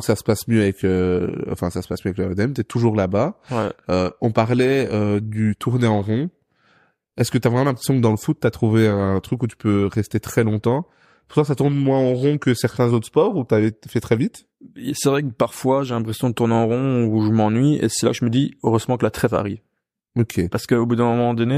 ça se passe mieux avec, euh, enfin ça se passe mieux avec le tu T'es toujours là-bas. Ouais. Euh, on parlait euh, du tourner en rond. Est-ce que t'as vraiment l'impression que dans le foot t'as trouvé un truc où tu peux rester très longtemps Pour toi, ça tourne moins en rond que certains autres sports où t'avais fait très vite C'est vrai que parfois j'ai l'impression de tourner en rond où je m'ennuie et c'est là que je me dis heureusement que la trêve arrive. Parce qu'au bout d'un moment donné,